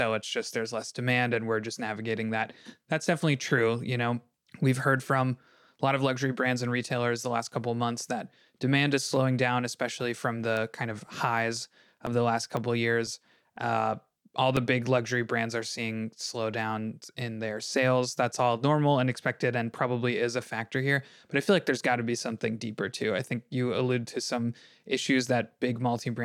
so it's just there's less demand and we're just navigating that. That's definitely true. You know, we've heard from a lot of luxury brands and retailers the last couple of months that demand is slowing down, especially from the kind of highs of the last couple of years. Uh, all the big luxury brands are seeing slowdown in their sales. That's all normal and expected and probably is a factor here. But I feel like there's got to be something deeper too. I think you allude to some issues that big multi-brand